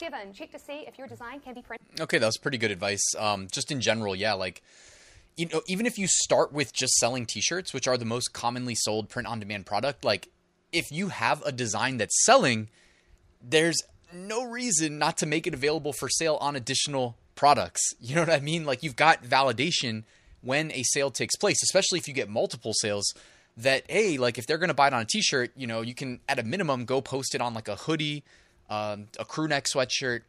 check to see if your design can be printed. Okay, that was pretty good advice. Um, just in general, yeah, like you know, even if you start with just selling t-shirts, which are the most commonly sold print-on-demand product, like if you have a design that's selling, there's no reason not to make it available for sale on additional products. You know what I mean? Like you've got validation when a sale takes place, especially if you get multiple sales that hey, like if they're going to buy it on a t-shirt, you know, you can at a minimum go post it on like a hoodie um, a crew neck sweatshirt,